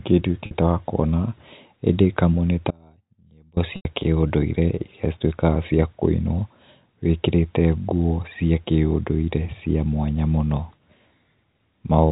nduĩkĩte wa kuona ĩndĩ kamwe nĩ ta cia kĩũndũire iria cituĩkaga ciakũinwo, wĩkĩrĩte nguo cia kĩũndũire cia mwanya mũno,